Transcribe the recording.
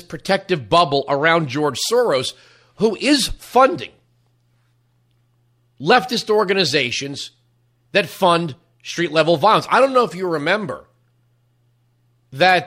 protective bubble around George Soros, who is funding leftist organizations that fund street level violence. I don't know if you remember that